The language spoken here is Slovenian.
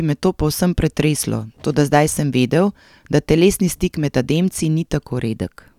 me to povsem pretreslo, toda zdaj sem vedel, da telesni stik med Ademci ni tako redek.